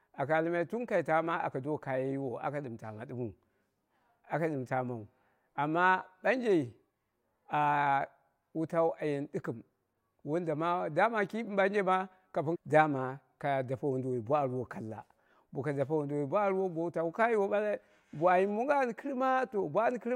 Aka almai tun kai taama aka do kaye yiwo aka ɗɨm taama ɗɨmu, aka ɗɨm taamau amma ɓanje wutau a yeni ɗɨgɨm wanda ma ki mi ɓanje ka dape wonduwoi ariwo kalla, boko dape woi duwoi bo arwo bowu tawu kayiwo ɓalai bo ayim mongo an kɨrma to bo an